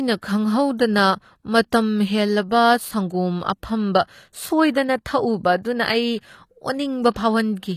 ꯈꯪꯍꯧꯗꯅ ꯃꯇꯝ ꯍꯦꯜꯂꯕ ꯁꯪꯒꯣꯝ ꯑꯐꯝꯕ ꯁꯣꯏꯗꯅ ꯊꯛꯎꯕ ꯑꯗꯨꯅ ꯑꯩ ꯑꯣꯅꯤꯡꯕ ꯐꯥꯎꯍꯟꯈꯤ